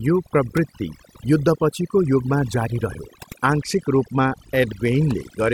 यो प्रवृत्ति युद्धपछिको युगमा जारी रह्यो, आंशिक रूपमा एड गेइनले